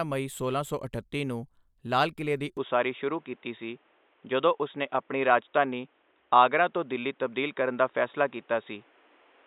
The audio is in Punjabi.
ਮਈ ਸੋਲਾਂ ਸੌ ਅਠੱਤੀ ਨੂੰ ਲਾਲ ਕਿਲੇ ਦੀ ਉਸਾਰੀ ਸ਼ੁਰੂ ਕੀਤੀ ਸੀ, ਜਦੋਂ ਉਸ ਨੇ ਆਪਣੀ ਰਾਜਧਾਨੀ ਆਗਰਾ ਤੋਂ ਦਿੱਲੀ ਤਬਦੀਲ ਕਰਨ ਦਾ ਫੈਸਲਾ ਕੀਤਾ ਸੀ।